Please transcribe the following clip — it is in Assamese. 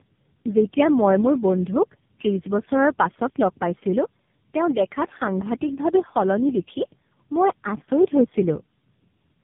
যেতিয়া মই মোৰ বন্ধুক ত্ৰিছ বছৰৰ পাছত লগ পাইছিলোঁ তেওঁ দেখাত সাংঘাতিকভাৱে সলনি দেখি মই আচৰিত হৈছিলোঁ।